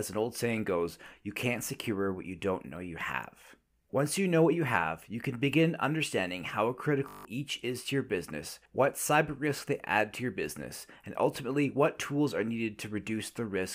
as an old saying goes, you can't secure what you don't know you have. Once you know what you have, you can begin understanding how critical each is to your business, what cyber risks they add to your business, and ultimately what tools are needed to reduce the risk